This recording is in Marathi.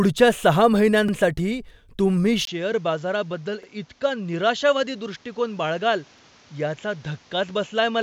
पुढच्या सहा महिन्यांसाठी तुम्ही शेअर बाजाराबद्दल इतका निराशावादी दृष्टिकोन बाळगाल याचा धक्काच बसलाय मला.